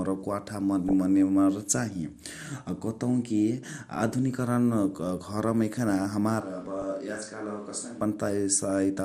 मोर कोठा मने मोर चाही। कतउ कि आधुनिककरण घरमा यखना हमार यब आजकाल कसनक बन्तइ साइद